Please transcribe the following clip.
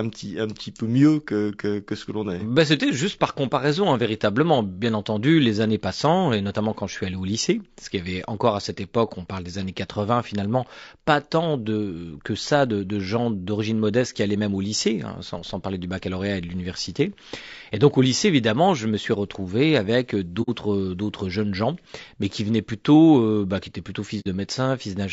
un petit, un petit peu mieux que, que, ce que l'on avait. bah, C'était juste par comparaison, hein, véritablement. Bien entendu, les années passant, et notamment quand je suis allé au lycée, ce qu'il y avait encore à cette époque, on parle des années 80 finalement, pas tant de, que ça de, gens d'origine modeste qui allaient même au lycée, hein, sans, parler du baccalauréat et de l'université. Et donc au lycée, évidemment, je me suis retrouvé avec d'autres, d'autres jeunes gens, mais qui venaient plutôt, euh, bah, qui étaient plutôt fils de médecins, fils